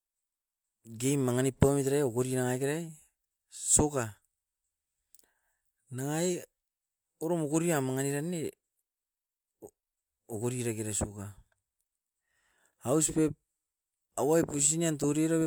game manginip paumit erai okori nangakere soccer, nangake orom okoriam mangan era ne okori rekere soccer. Aus pep awai posinian toirirai